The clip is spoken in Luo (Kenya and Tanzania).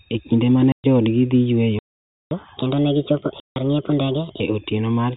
e kinde ma joodgi ne dhi yweyo kendo ne gichopo kar ng’iepo ndege e otieno mar